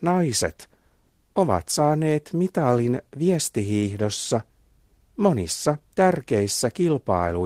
naiset ovat saaneet mitalin viestihiihdossa monissa tärkeissä kilpailuissa